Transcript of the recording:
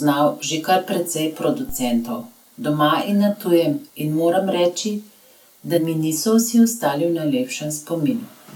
poznal že kar precej producentov, doma in na tujem, in moram reči, da mi niso vsi ostali v najlepšem spominu.